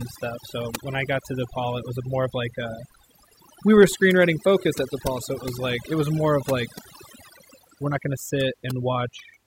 and stuff. So when I got to DePaul, it was more of like a uh, we were screenwriting focused at DePaul, so it was like it was more of like we're not gonna sit and watch